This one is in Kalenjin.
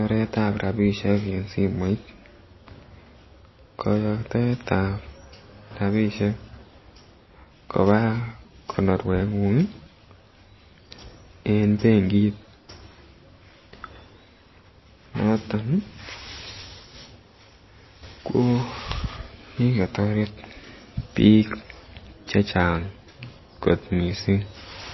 konoret ab rabisiek en simoit koyoktoetab rabisiek koba konorwengung en benkit noton ko ki kotoret bik chechang mising